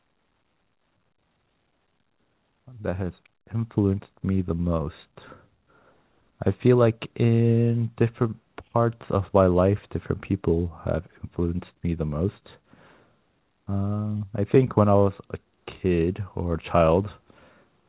That has influenced me the most. I feel like in different parts of my life, different people have influenced me the most. Uh, I think when I was a kid or a child,